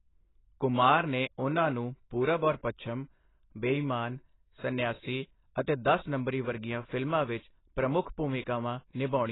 ਕੁਮਾਰ ਨੇ ਉਹਨਾਂ ਨੂੰ ਪੂਰਬ ਔਰ ਪੱਛਮ, ਬੇ ਈਮਾਨ, ਸੰਨਿਆਸੀ ਅਤੇ ਦਸ ਨੰਬਰੀ ਵਰਗੀਆਂ ਫ਼ਿਲਮਾਂ ਵਿੱਚ ਪ੍ਰਮੁੱਖ ਭੂਮਿਕਾਵਾਂ ਨਿਭਾਉਣੀਆਂ